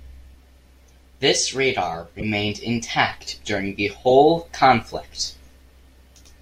This radar remained intact during the whole conflict.